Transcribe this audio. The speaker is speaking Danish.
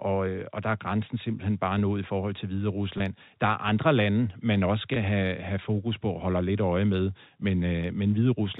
Og, øh, og der er grænsen simpelthen bare nået i forhold til Hvide Rusland. Der er andre lande, man også skal have, have fokus på og holder lidt øje med. Men, øh, men Hvide Rusland,